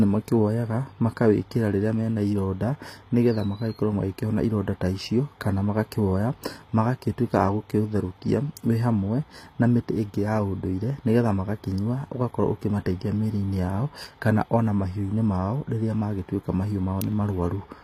nĩ makĩwoyaga, makawĩkĩra rĩrĩa menaironda, nĩgetha magagĩkorwo makĩhona ironda ta icio kana magakĩwoya magagĩtuĩka a gũkĩũtherũkia wĩ hamwe na mĩtĩ ĩngĩ ya ũndũire nĩgetha magakĩnyua ũgakorwo ukĩmateithia mĩĩrĩinĩ yao, kana ona mahiũinĩ mao rĩrĩa magĩtuĩka mahiũ maĩ nĩ marũaru.